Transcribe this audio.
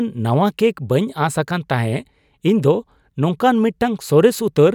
ᱱᱟᱣᱟ ᱠᱮᱠ ᱵᱟᱹᱧ ᱟᱸᱥ ᱟᱠᱟᱱ ᱛᱟᱦᱮᱸ ᱤᱧ ᱫᱚ ᱱᱚᱝᱠᱟᱱ ᱢᱤᱫᱴᱟᱝ ᱥᱚᱨᱮᱥ ᱩᱛᱟᱹᱨ